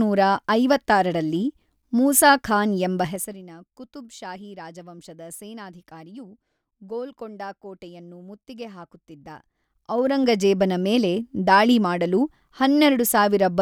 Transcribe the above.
ಐವತ್ತಾರರಲ್ಲಿ, ಮೂಸಾ ಖಾನ್ ಎಂಬ ಹೆಸರಿನ ಕುತುಬ್ ಶಾಹಿ ರಾಜವಂಶದ ಸೇನಾಧಿಕಾರಿಯು, ಗೋಲ್ಕೊಂಡ ಕೋಟೆಯನ್ನು ಮುತ್ತಿಗೆ ಹಾಕುತ್ತಿದ್ದ ಔರಂಗಜೇಬನ ಮೇಲೆ ದಾಳಿ ಮಾಡಲು ಹನ್ನೆರಡು ಸಾವಿರ